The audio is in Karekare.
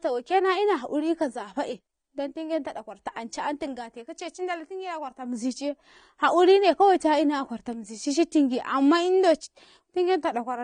waike e haquri kanzafa'e don tungenta ɗakwarta anca'an tingatekace cin cindalatingena a kwarta miziciye haqurine kawai ca ina a kwarta mizici ci tingi amman indon citingenta da ɗakoro